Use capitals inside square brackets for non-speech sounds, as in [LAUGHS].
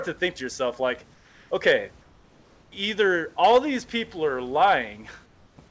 to think to yourself like, okay, either all these people are lying, [LAUGHS]